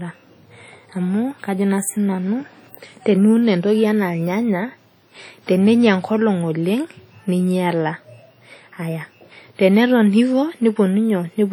. Amu kajo naa sii nanu teniun entoki enaa irnyanya tenenya enkolong' oleng' neinyala. Aya. Teneton teboo nepuonu inyoo?